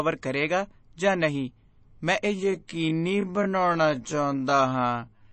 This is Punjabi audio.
ਕਵਰ ਕਰੇਗਾ ਜਾਂ ਨਹੀਂ। ਮੈਂ ਇਹ ਯਕੀਨੀ ਬਣਾਉਣਾ ਚਾਹੁੰਦਾ ਹਾਂ